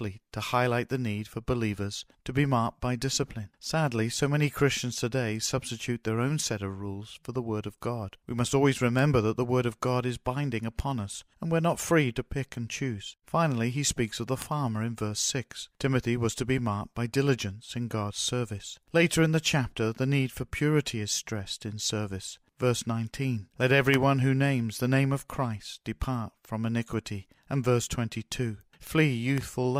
to highlight the need for believers to be marked by discipline. Sadly, so many Christians today substitute their own set of rules for the Word of God. We must always remember that the Word of God is binding upon us, and we're not free to pick and choose. Finally, he speaks of the farmer in verse 6. Timothy was to be marked by diligence in God's service. Later in the chapter, the need for purity is stressed in service. Verse 19 Let everyone who names the name of Christ depart from iniquity. And verse 22 Flee youthful